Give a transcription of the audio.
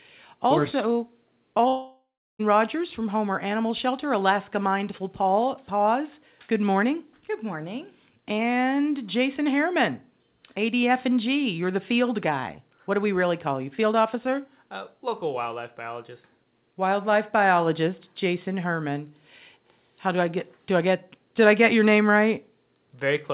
Also, Rogers from Homer Animal Shelter, Alaska Mindful Paws. Good morning. Good morning. And Jason Harriman, ADF and G. You're the field guy. What do we really call you? Field officer? Uh, local wildlife biologist. Wildlife biologist Jason Herman. How do I get? Do I get? Did I get your name right? Very